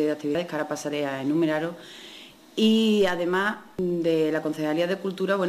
de actividades que ahora pasaré a enumeraros y además mm, de la Concejalía de Cultura, bueno,